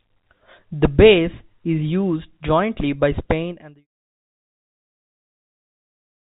The base is used jointly by Spain and the United States.